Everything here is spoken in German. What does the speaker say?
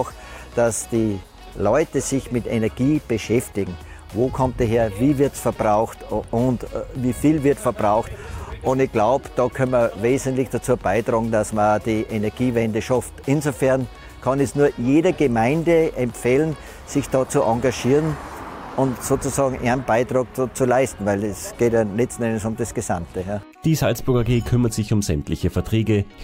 dass die Leute sich mit Energie beschäftigen. Wo kommt er her, wie wird es verbraucht und äh, wie viel wird verbraucht. Und ich glaube, da können wir wesentlich dazu beitragen, dass man die Energiewende schafft. Insofern kann es nur jeder Gemeinde empfehlen, sich da zu engagieren und sozusagen ihren Beitrag zu, zu leisten, weil es geht ja letzten Endes um das Gesamte. Ja. Die Salzburger AG kümmert sich um sämtliche Verträge,